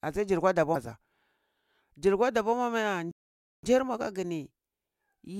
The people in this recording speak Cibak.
ashe zi lukwa dabwar zi lukwa dabwar muwah ndir muah aka gani yi